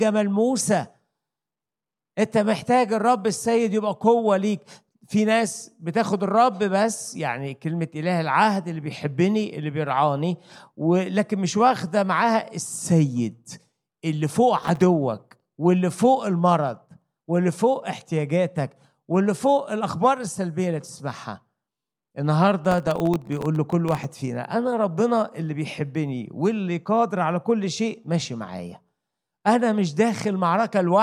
ملموسه انت محتاج الرب السيد يبقى قوه ليك في ناس بتاخد الرب بس يعني كلمة إله العهد اللي بيحبني اللي بيرعاني ولكن مش واخدة معاها السيد اللي فوق عدوك واللي فوق المرض واللي فوق احتياجاتك واللي فوق الاخبار السلبيه اللي تسمعها النهارده داود بيقول لكل واحد فينا انا ربنا اللي بيحبني واللي قادر على كل شيء ماشي معايا انا مش داخل معركه